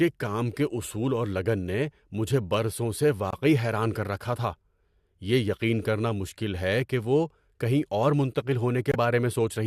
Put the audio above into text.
کے کام کے اصول اور لگن نے مجھے برسوں سے واقعی حیران کر رکھا تھا، یہ یقین کرنا مشکل ہے کہ وہ کہیں اور منتقل ہونے کے بارے میں سوچ رہی